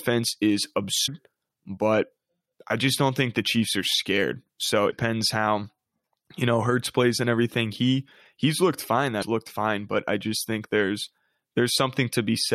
defense is absurd, but I just don't think the Chiefs are scared. So depends how you know Hurts plays and everything. He he's looked fine. That looked fine, but I just think there's there's something to be